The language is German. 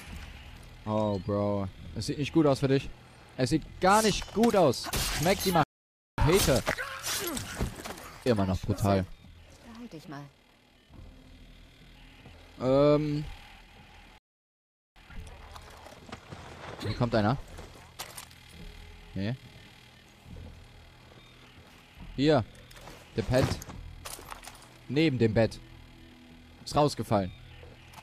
Oh, Bro. Es sieht nicht gut aus für dich. Es sieht gar nicht gut aus. Schmeckt die Machete. Immer noch brutal. Halt ähm. Hier kommt einer. Nee. Hier. Der pennt. Neben dem Bett. Ist rausgefallen.